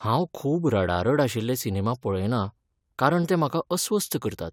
हांव खूब रडारड आशिल्ले सिनेमा पळयना कारण ते म्हाका अस्वस्थ करतात.